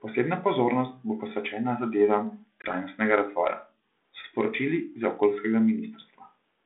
Posebna pozornost bo posvečena zadevam trajnostnega razvoja, so sporočili z okoljskega ministrstva.